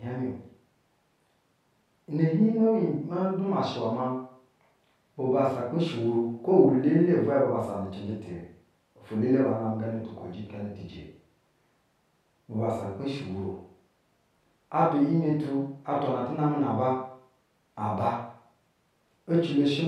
ihiɛŋmɛ ye-elele o. inɛ-ihiiŋ mo hi, ma duma shɛ-iwɛ maa, bubassa kpɛshi uwuru kwo uwuru elele vwɛ bubassa ni cɛnjɛ ti, ofwo elele baa namɛ gana tu-ukoji, ga ti ije o. Bubassa kpɛshɛ uwuru o. atwa i’imɛ tu, atwa na atunɛ namɛ na aba, aba ecilo shi